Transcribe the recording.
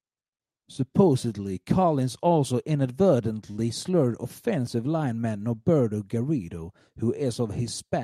Supposedly, Collins also inadvertently slurred offensive lineman Norberto Garrido, who is of Hispanic